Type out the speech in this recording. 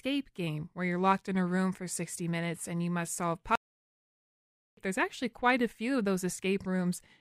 escape game where you're locked in a room for 60 minutes and you must solve puzzles There's actually quite a few of those escape rooms